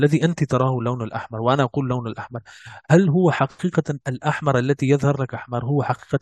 الذي أنت تراه اللون الأحمر وأنا أقول لون الأحمر هل هو حقيقة الأحمر الذي يظهر لك أحمر هو حقيقة